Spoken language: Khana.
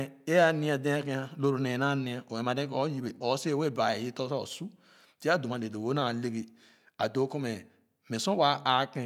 e-aznya dee akah co lo nee na ne ah oɛn-ma dee kɔ o yibe or so wɛɛ baao ye tɔ sa o su pya dumva ce doowo naa le-gih a doo kɔ mɛ mɛ sor waa aakon